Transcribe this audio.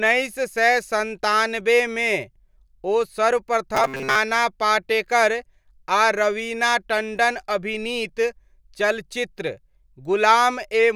उन्नैस सय सन्तानबेमे, ओ सर्वप्रथम नाना पाटेकर आ रवीना टण्डन अभिनीत चलचित्र, ग़ुलाम ए